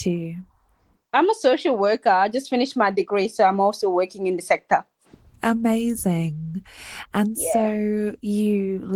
Fatu? I'm a social worker. I just finished my degree, so I'm also working in the sector. Amazing. And yeah. so you